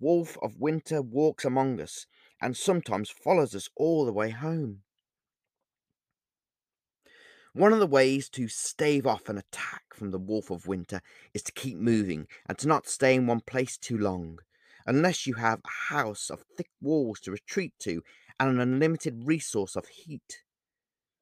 wolf of winter walks among us and sometimes follows us all the way home. One of the ways to stave off an attack from the wolf of winter is to keep moving and to not stay in one place too long. Unless you have a house of thick walls to retreat to and an unlimited resource of heat.